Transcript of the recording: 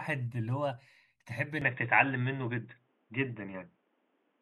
واحد اللي هو تحب انك تتعلم منه جدا جدا يعني